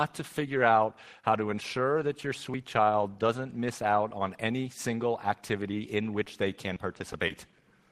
to figure out how to ensure that your sweet child doesn't miss out on any single activity in which they can participate.